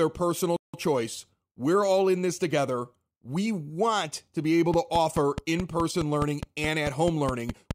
their personal choice. We're all in this together. We want to be able to offer in person learning and at home learning.